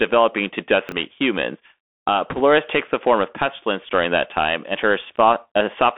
developing to decimate humans. Uh, Polaris takes the form of pestilence during that time, and her uh, esophagus